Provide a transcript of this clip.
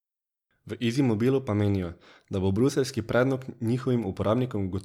V Izimobilu pa menijo, da bo bruseljski predlog njihovim uporabnikom